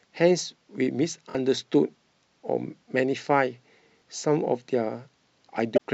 hence we misunderstood or some of their